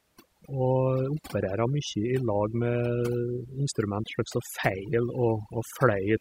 Og opererer mye i lag med instrument slik som fele og og fløyte.